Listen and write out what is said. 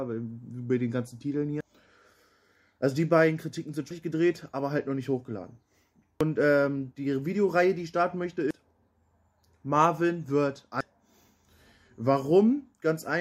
bei den ganzen Titeln hier. Also die beiden Kritiken sind fertig gedreht, aber halt noch nicht hochgeladen. Und ähm, die Videoreihe, die ich starten möchte, ist Marvin wird alt. Warum? Ganz